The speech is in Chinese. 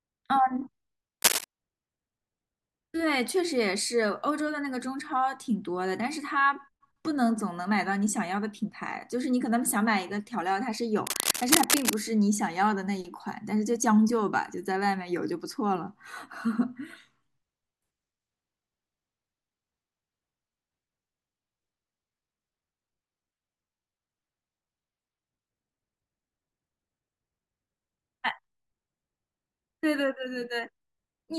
对，确实也是，欧洲的那个中超挺多的，但是它不能总能买到你想要的品牌，就是你可能想买一个调料，它是有，但是它并不是你想要的那一款，但是就将就吧，就在外面有就不错了。哎对对对对对，你